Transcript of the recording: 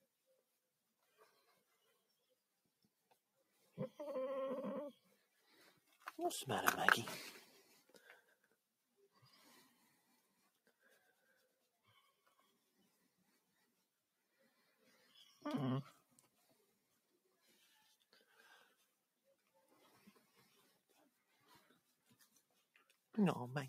What's the matter, Maggie? Mm. No, Maggie.